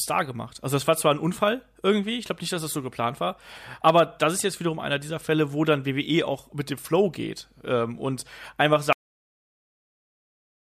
Star gemacht. Also das war zwar ein Unfall irgendwie, ich glaube nicht, dass das so geplant war, aber das ist jetzt wiederum einer dieser Fälle, wo dann WWE auch mit dem Flow geht ähm, und einfach sagt,